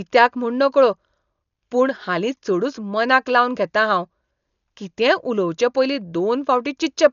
कित्याक म्हूण नकळो, पूण हालीं चडूच मनाक लावन घेतां हांव. कितेंय उलोवचे पयलीं दोन फावटीं चिंतचें